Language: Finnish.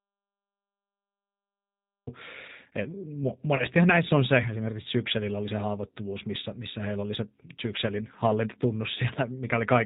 se kuin, e, monestihan näissä on se, esimerkiksi Sykselillä oli se haavoittuvuus, missä, missä heillä oli se Sykselin hallintatunnus siellä, mikä oli